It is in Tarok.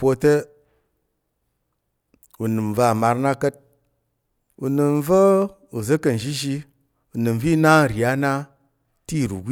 te unəm va mar na ka̱t. unəm va̱ uza̱ ka̱ nzhizhi, unəm va̱ ka̱ nna nri a na ti irugu